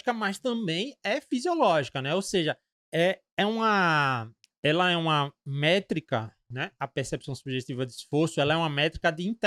mas também é fisiológica, né? Ou seja, é, é uma ela é uma métrica, né? A percepção subjetiva de esforço, ela é uma métrica de